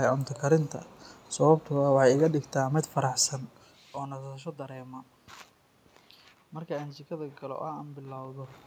cunto karinta sababtoo ah waxay iga dhigtaa mid faraxsan oo nasasho dareema. Marka aan jikada galo oo aan bilowdo